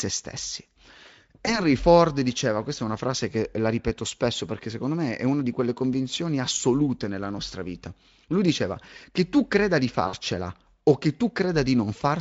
se stessi. Henry Ford diceva, questa è una frase che la ripeto spesso perché secondo me è una di quelle convinzioni assolute nella nostra vita. Lui diceva che tu creda di farcela o che tu creda di non